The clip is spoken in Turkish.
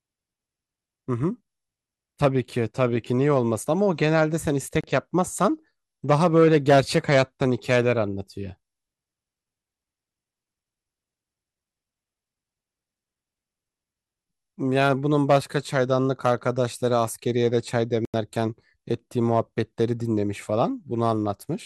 Hı hı. Tabii ki, tabii ki niye olmasın ama o genelde sen istek yapmazsan daha böyle gerçek hayattan hikayeler anlatıyor. Yani bunun başka çaydanlık arkadaşları askeriyede çay demlerken ettiği muhabbetleri dinlemiş falan, bunu anlatmış.